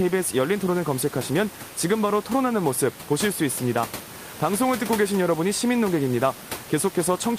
KBS 열린 토론을 검색하시면 지금 바로 토론하는 모습 보실 수 있습니다. 방송을 듣고 계신 여러분이 시민 농객입니다. 계속해서 청취자